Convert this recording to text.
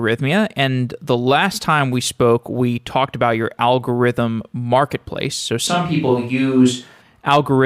Algorithmia, and the last time we spoke, we talked about your algorithm marketplace. So, some people use Algorithmia